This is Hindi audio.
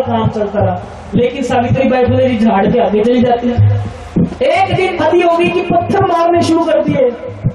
काम चलता रहा लेकिन सावित्री बाई फुले जी झाड़ के आगे चली जाती है एक दिन हद होगी कि पत्थर मारने शुरू कर दिए